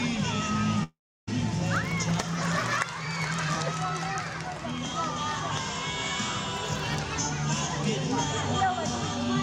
你。